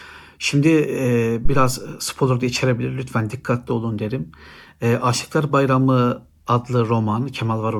Şimdi e, biraz spoiler da içerebilir. Lütfen dikkatli olun derim. E, Aşıklar Bayramı adlı roman, Kemal